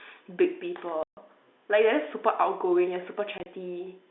big people like they are just super outgoing and super chatty